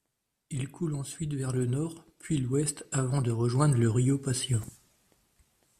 Il coule ensuite vers le nord puis l'ouest avant de rejoindre le río Patía.